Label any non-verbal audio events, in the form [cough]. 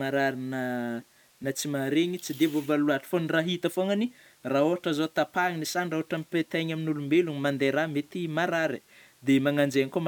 marary na [noise] tsy mahareny tsy dia voavaly lôatra; fô ny raha hita foagnany, raha ôhatry zao tapahana zandry raha ohatry ampitahaina amin'ny ôlombelona mande rà mety marary; de mananjay koa